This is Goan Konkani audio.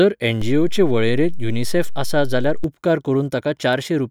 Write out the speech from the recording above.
जर एनजीओचे वळेरेंत युनिसेफ आसा जाल्यार उपकार करून ताका चारशें